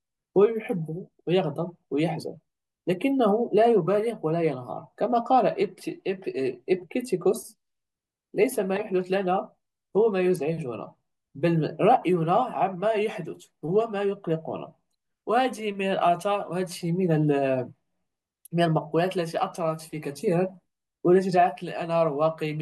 هو يحب ويغضب ويحزن لكنه لا يبالغ ولا ينهار كما قال إبت- إب- إبكتيكوس ليس ما يحدث لنا هو ما يزعجنا بل رأينا عما يحدث هو ما يقلقنا وهذه من الآثار وهذه من ال من المقولات التي أثرت في كثيرا والتي جعلتني أنا رواقي